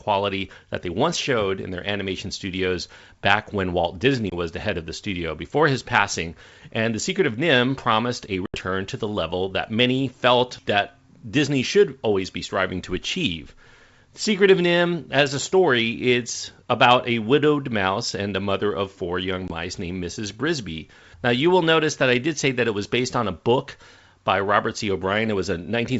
quality that they once showed in their animation studios back when Walt Disney was the head of the studio before his passing, and The Secret of NIMH promised a return to the level that many felt that Disney should always be striving to achieve. Secret of NIMH as a story, it's about a widowed mouse and a mother of four young mice named Mrs. Brisby. Now, you will notice that I did say that it was based on a book by Robert C. O'Brien. It was a